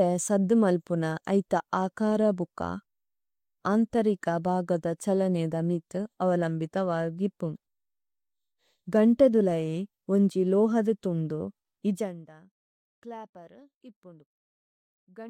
സദ്ദുമല്പുന ഐഥ ആകാര ബുക, അന്തരേക ബാഗദ ഛലനൈദ മിതു അവലമ്ബിത വാഗ് ഇപു। ഗന്തദുലൈ ഉന്ജി ലോഹദതുന്ദു, ഇജന്ദ, ക്ലഏപര ഇപു।